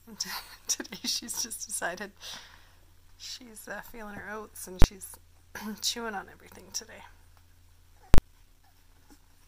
today she's just decided she's uh, feeling her oats and she's chewing on everything today.